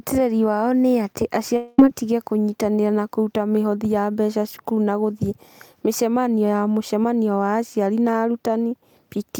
Mwetereri wao nĩ atĩ aciari matige kũnyitanĩra na kũruta mĩhothi ya mbeca cukuru na gũthiĩ mĩcemanio ya mũcemanio wa aciari na arutani (PTA).